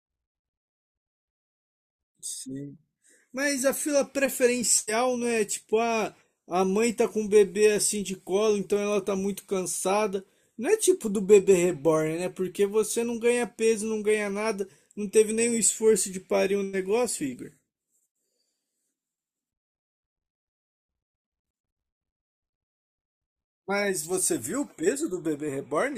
Sim. Mas a fila preferencial não é tipo, ah, a mãe tá com o bebê assim de colo, então ela tá muito cansada. Não é tipo do bebê reborn, né? Porque você não ganha peso, não ganha nada, não teve nenhum esforço de parir um negócio, Igor. Mas você viu o peso do bebê reborn?